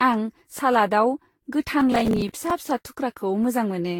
आं सालादआव गोथां लाइनि फिसा फिसा थुख्राखौ मोजां मोनो।